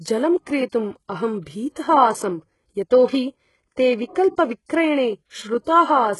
जलं क्रेतुं अहं भीतः आसम्, यतोहि ते विकल्पविक्रयणे श्रुताः आसन्।